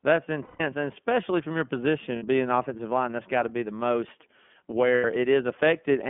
That's intense, and especially from your position, being offensive line, that's got to be the most where it is affected.